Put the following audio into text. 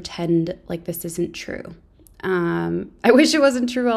pretend like this isn't true. Um, I wish it wasn't true all